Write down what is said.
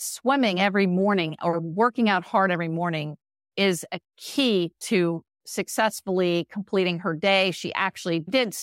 swimming every morning or working out hard every morning is a key to successfully completing her day. She actually did